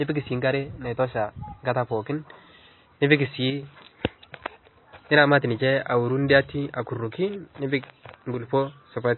nipik sii nkare naitosha nkata pookin nipik sii niramat ninshe aworuu ndiatii akurokii nipik nkulipoo supati